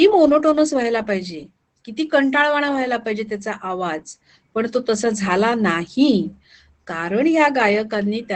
monotonous व्हायला पाहिजे किती कंटाळवाणा व्हायला पाहिजे त्याचा आवाज पण तो तसा झाला नाही कारण ह्या गायकांनी